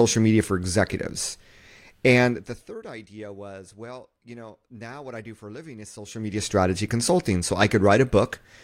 social media for executives. And the third idea was, well, you know, now what I do for a living is social media strategy consulting. So I could write a book